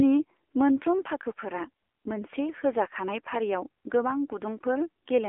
मोनफ्रोम फाखोफोरा मोनसे होजाखानाय फारियाव गोबां गुदुंफोर